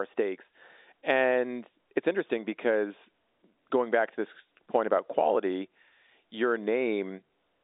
steaks. And it's interesting because going back to this point about quality, your name